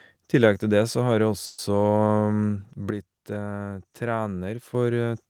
tillegg til det så har jeg også blitt trener for